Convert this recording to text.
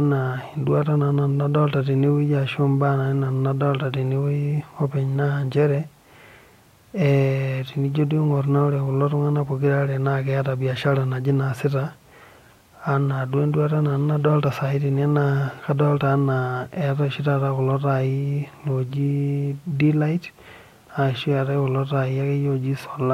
enaa enduata nadolita nanu ena mbaa nadolita nanu tene openy naa tenijo aing'or ore kulo tung'ana pookira are naa keeta biashara naaje naasita ena duo enduata nanu nadolita kadolita ena etai oshii taata kula tai looji d_light ashu etae kulo tai